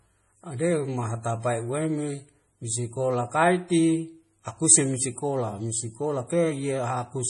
adew mahatapae uweme misikola kaiti akuse mesekola misikola ke ya hakuse